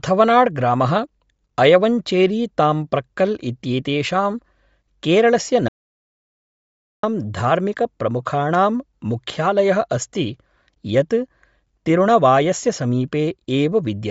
अथवनाड् ग्रामः, अयवञ्चेरीताम्प्रक्कल् इत्येतेषां, केरळस्य धार्मिकप्रमुखाणां मुख्यालयः अस्ति यत् तिरुणवायस्य समीपे एव विद्यते।